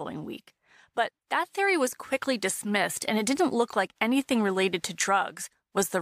following week. But that theory was quickly dismissed, and it didn't look like anything related to drugs was the